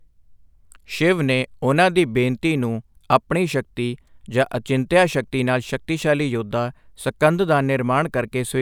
ਸ਼ਿਵ ਨੇ ਉਨ੍ਹਾਂ ਦੀ ਬੇਨਤੀ ਨੂੰ ਆਪਣੀ ਸ਼ਕਤੀ ਜਾਂ ਅਚਿੰਤਿਆ ਸ਼ਕਤੀ ਨਾਲ ਸ਼ਕਤੀਸ਼ਾਲੀ ਯੋਧਾ, ਸਕੰਦ ਦਾ ਨਿਰਮਾਣ ਕਰਕੇ